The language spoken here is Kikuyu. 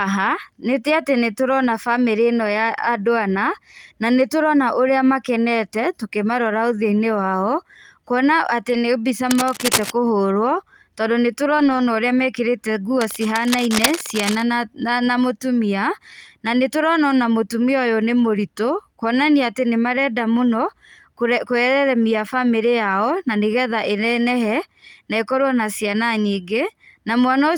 haha, nĩ tĩ atĩ nĩ tũrona famĩlĩ ĩno ya andũ ana, na nĩtũrona ũrĩa makenete, tũkĩmarora ũthiũinĩ wao. Kuona atĩ nĩ mbica mokĩte kũhũrũo, tondũ nĩ tũrona ona ũrĩa mekĩrĩte nguo cihanaine ciana, na mũtumia. Na nĩtũrona ona mũtumia ũyũ nĩ mũritũ kuonania atĩ nĩ marenda mũno kwararamia famĩlĩ yao na nĩgetha ĩnenehe na ĩkorũo na ciana nyingĩ, na mwana